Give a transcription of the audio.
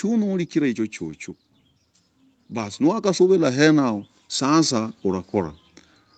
nonyolah kirai chichoo basi nowakah suvirah yenayoo sasa umanye kurakorah